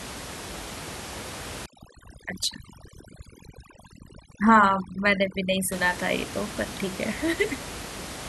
अच्छा हाँ मैंने भी नहीं सुना था ये तो पर ठीक है